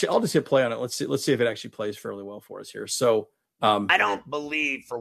I'll just hit play on it. Let's see. Let's see if it actually plays fairly well for us here. So, um, I don't believe for